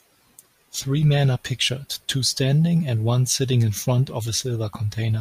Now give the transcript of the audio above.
Three men are pictured, two standing and one sitting in front of silver container.